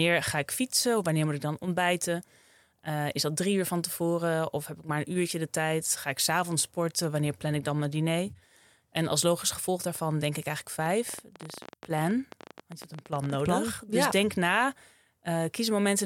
ga ik fietsen? Wanneer moet ik dan ontbijten? Eh, is dat drie uur van tevoren? Of heb ik maar een uurtje de tijd? Ga ik s'avonds sporten? Wanneer plan ik dan mijn diner? En als logisch gevolg daarvan denk ik eigenlijk vijf. Dus plan. Want je hebt een plan nodig. Plan? Dus denk na. Eh, kies een moment in